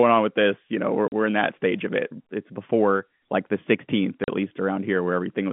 going on with this. You know, we're we're in that stage of it. It's before like the 16th, at least around here, where everything